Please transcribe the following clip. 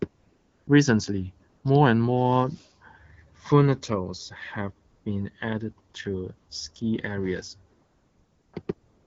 Recently, more and more funitels have been added to ski areas.